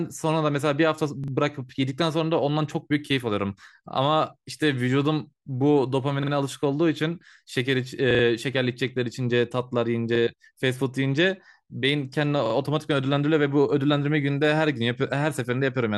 sonra da mesela bir hafta bırakıp yedikten sonra da ondan çok büyük keyif alıyorum. Ama işte vücudum bu dopamine alışık olduğu için şeker iç, e, şekerli içecekler içince, tatlılar yiyince, fast food yiyince beyin kendini otomatikman ödüllendiriyor ve bu ödüllendirme günde her gün yap her seferinde yapıyorum